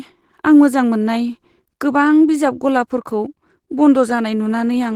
आं मोजां मोन्नाय गोबां बिजाब गलाफोरखौ बन्द जानाय नुंनानै आं